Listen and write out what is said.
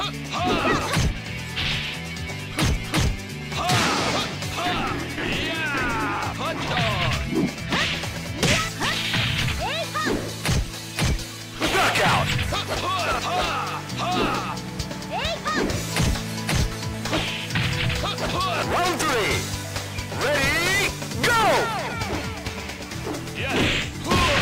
Yeah.